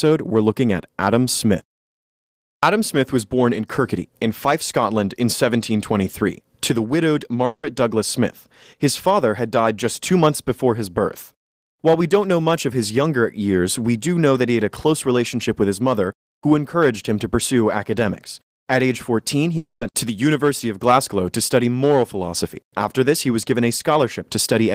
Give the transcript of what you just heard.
episode, we're looking at Adam Smith. Adam Smith was born in Kirkcudbright, in Fife, Scotland, in 1723, to the widowed Margaret Douglas Smith. His father had died just two months before his birth. While we don't know much of his younger years, we do know that he had a close relationship with his mother, who encouraged him to pursue academics. At age 14, he sent to the University of Glasgow to study moral philosophy. After this, he was given a scholarship to study